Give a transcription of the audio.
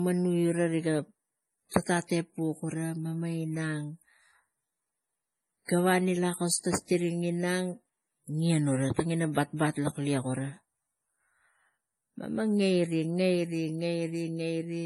manui ira rik tatat e puk e mema inang gavani lakos stiring inang ien ura tang ina batbat lakliek gura mema ngl ri, ngel ri, ngel ri igi